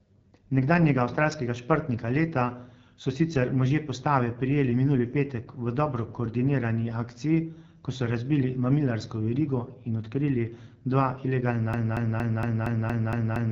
Nekdanjega avstralskega športnika leta so sicer možje postave prijeli minuli petek v dobro koordinirani akciji, ko so razbili mamilarsko verigo in odkrili dva ilegalna